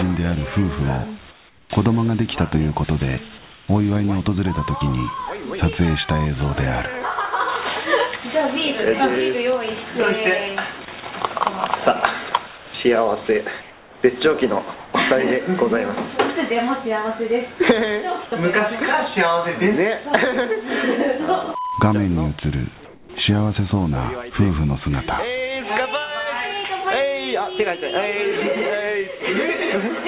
人である夫婦を子供ができたということでお祝いに訪れた時に撮影した映像である。じゃあビール、ビール用意して。幸せ絶頂期のお二人でございます いつでも幸せです 昔から幸せです、ね、画面に映る幸せそうな夫婦の姿えー、乾いえー、あ、手が痛いえー、え